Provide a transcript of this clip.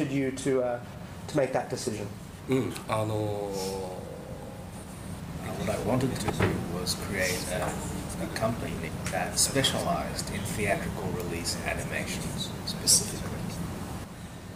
you to, uh, to make that decision? Mm. Uh, what I wanted to do was create a, a company that specialized in theatrical release animations specifically.